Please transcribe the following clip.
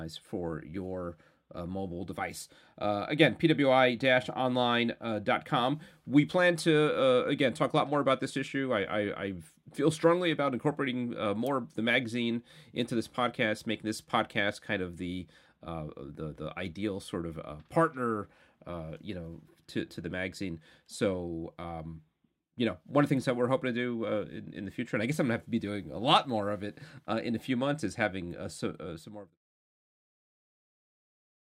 for your a uh, mobile device. Uh, again, pwi-online.com. Uh, we plan to uh, again talk a lot more about this issue. I, I, I feel strongly about incorporating more of the magazine into this podcast, making this podcast kind of the the the ideal sort of partner, you know, to to the magazine. So. Um, you know, one of the things that we're hoping to do uh, in, in, the future, and I guess I'm gonna have to be doing a lot more of it uh, in a few months, is having uh, so, uh, some more of the writers on um, to talk about,